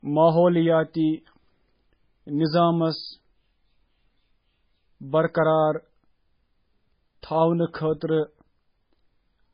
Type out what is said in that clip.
ماحولیٲتی نظامن ہُنٛد توازن برقرار تھاونس منٛز